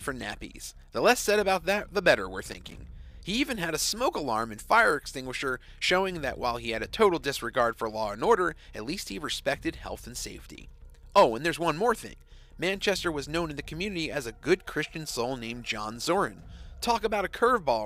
for nappies. The less said about that, the better, we're thinking. He even had a smoke alarm and fire extinguisher, showing that while he had a total disregard for law and order, at least he respected health and safety. Oh, and there's one more thing. Manchester was known in the community as a good Christian soul named John Zorin, Talk about a curveball,